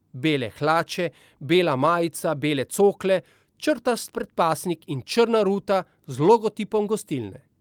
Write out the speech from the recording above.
Bele hlače, bela majica, bele cokle, črtast predpasnik in črna ruta z logotipom gostilne.